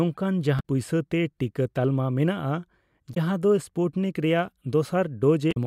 ᱱᱚᱝᱠᱟᱱ ᱡᱟᱦᱟᱱ ᱯᱚᱭᱥᱟᱛᱮ ᱴᱤᱠᱟᱹ ᱛᱟᱞᱢᱟ ᱢᱮᱱᱟᱜᱼᱟ ᱡᱟᱦᱟᱸ ᱫᱚ ᱥᱯᱩᱴᱱᱤᱠ ᱨᱮᱭᱟᱜ ᱫᱚᱥᱟᱨ ᱰᱳᱡᱼᱮ